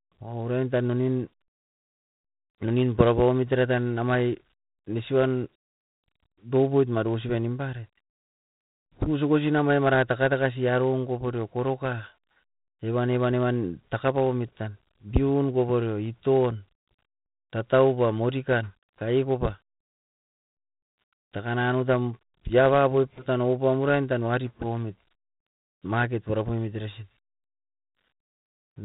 Orain tan nonin, nonin purapaumit era tan damai misuan dupoit marosiba nimparaet. Tugusugu sinamai mara takatakasi diaron koporio koroka, evan, evan, evan taka paumit tan. Beaun koporio itoun, tatauba morikan kaiekopa, takan nanou tam giababoip patan oupam uruain tan waripaumit. Maket uara poimit erasin,